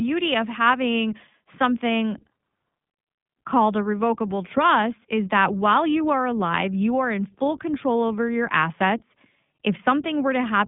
beauty of having something called a revocable trust is that while you are alive, you are in full control over your assets. If something were to happen